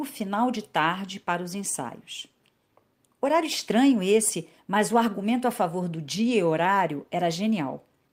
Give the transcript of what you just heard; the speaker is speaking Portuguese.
final de tarde para os ensaios. Horário estranho esse, mas o argumento a favor do dia e horário era genial.